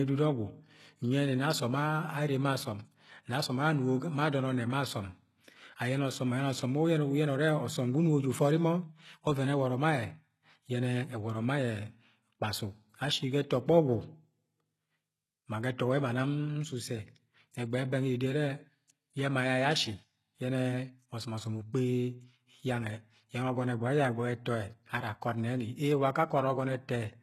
ẹdudu ọgwu. Nyẹnẹ nẹ asọm arre ma asiọ m. Nẹ asọm anugo ma adọn ọnnẹ ma asọm. Ayene ọsọm ma aye̱ne̱ ọsọm urẹ ọsọm unugo je̱ ufọri mọ ọvẹn ewọro̱ ma aye, yẹnẹ e̱woro̱ ma aye̱ kpasuk. Ashi ga ẹtọgbọ ọgwu, ma ga ẹtọgbo yẹ ma nam nsisẹ ẹybẹghẹ bẹng iri idọro irẹ yẹ ẹma ya ayọ asi, yẹnẹ ọsọ ukpe yang ẹ. Yẹnẹ ẹgbẹghẹ ejara e̱ gbe̱ghe̱ ọgọn e̱to yẹ are akọt nẹni. Ee! wa akakẹ o̱ro̱k oojọn ẹtọ